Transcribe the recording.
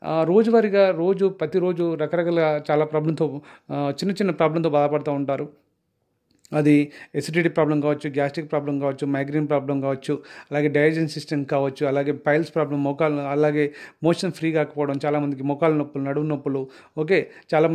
రోజువారీగా రోజు ప్రతిరోజు రకరకాల చాలా ప్రాబ్లంతో చిన్న చిన్న ప్రాబ్లంతో బాధపడుతూ ఉంటారు అది ఎసిడిటీ ప్రాబ్లం కావచ్చు గ్యాస్ట్రిక్ ప్రాబ్లం కావచ్చు మైగ్రేన్ ప్రాబ్లం కావచ్చు అలాగే డైజెన్ సిస్టమ్ కావచ్చు అలాగే పైల్స్ ప్రాబ్లం మోకాలు అలాగే మోషన్ ఫ్రీ కాకపోవడం చాలామందికి మోకాల నొప్పులు నడుము నొప్పులు ఓకే చాలామందికి